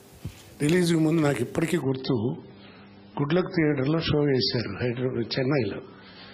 రిలీజ్కి ముందు నాకు ఇప్పటికీ గుర్తు గుడ్లక్ థియేటర్లో షో వేశారు హైదరాబాద్ చెన్నైలో